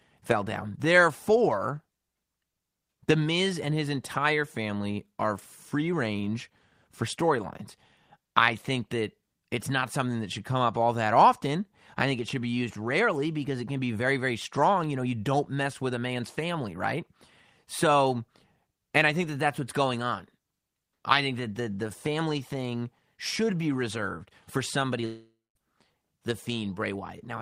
Fell down. Therefore, the Miz and his entire family are free range for storylines. I think that it's not something that should come up all that often. I think it should be used rarely because it can be very, very strong. You know, you don't mess with a man's family, right? So, and I think that that's what's going on. I think that the, the family thing should be reserved for somebody the Fiend Bray Wyatt. Now,